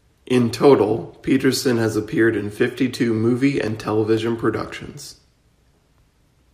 In total, Peterson has appeared in fifty-two movie and television productions.